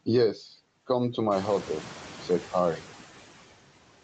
"Yes; come to my hotel," said Harry.